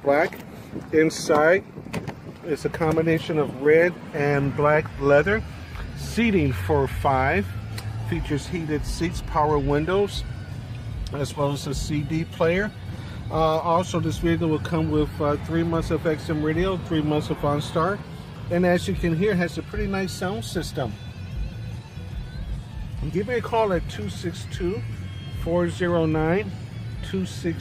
black. Inside, it's a combination of red and black leather. Seating for five. Features heated seats, power windows, as well as a CD player. Uh, also, this vehicle will come with uh, three months of XM radio, three months of OnStar, and as you can hear, has a pretty nice sound system. Give me a call at 262 409